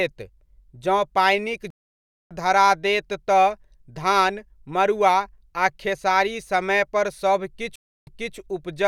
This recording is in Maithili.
देत, जँ पानिक धरा देत तऽ धान, मड़ुआ आ खेसारी समयपर सभकिछु उपजत।